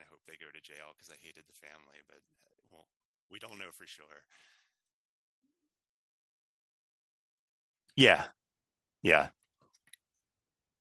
of hope they go to jail because I hated the family, but uh, well, we don't know for sure. Yeah, yeah.